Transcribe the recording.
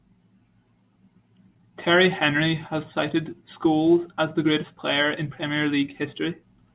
Thierry Henry has cited Scholes as the greatest player in Premier League history.